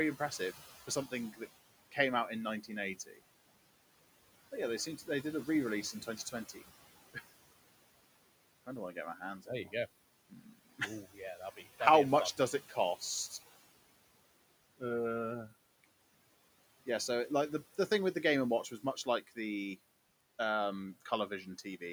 impressive for something that came out in 1980. But yeah, they seem to, they did a re-release in 2020. kind of want to get my hands on There you go. Hmm. Oh, yeah, that'd be... That'd How be much fun. does it cost? Uh... Yeah, so like the the thing with the Game & Watch was much like the um, color vision TV